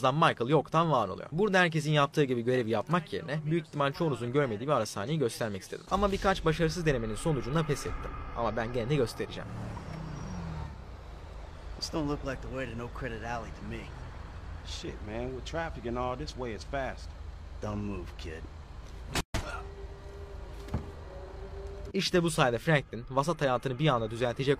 Michael yoktan var oluyor. Burada herkesin yaptığı gibi görevi yapmak yerine büyük ihtimal çoğunuzun görmediği bir ara sahneyi göstermek istedim. Ama birkaç başarısız denemenin sonucunda pes ettim. Ama ben gene de göstereceğim. This don't look like the way to no credit alley to me. Shit, man, with traffic and all, this way is fast. Dumb move, kid. İşte bu sayede Franklin, vasat hayatını bir anda düzeltecek